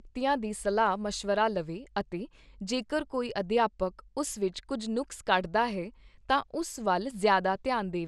ਵਿਅਕਤੀਆਂ ਦੀ ਸਲਾਹ ਮਸ਼ਵਰਾ ਲਵੇ ਅਤੇ ਜੇਕਰ ਕੋਈ ਅਧਿਆਪਕ ਉਸ ਵਿੱਚ ਕੁੱਝ ਨੁਕਸ ਕੱਢਦਾ ਹੈ ਤਾਂ ਉਸ ਵੱਲ ਜ਼ਿਆਦਾ ਧਿਆਨ ਦੇ